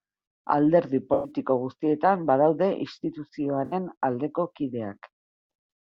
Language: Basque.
Alderdi politiko guztietan badaude instituzioaren aldeko kideak.